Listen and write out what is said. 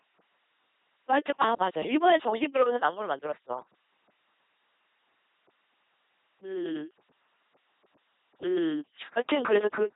하여튼, 아, 맞아. 일본의 정신 그러면서 나무로 만들었어. 음, 음. 하여튼, 그래서 그,